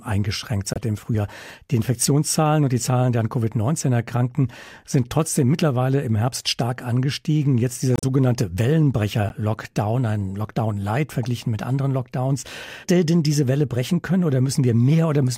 eingeschränkt seit dem Frühjahr. Die Infektionszahlen und die Zahlen der an Covid-19-Erkrankten sind trotzdem mittlerweile im Herbst stark angestiegen. Jetzt dieser sogenannte Wellenbrecher-Lockdown, ein Lockdown-Light verglichen mit anderen Lockdowns. Hätte denn diese Welle brechen können oder müssen wir mehr oder müssen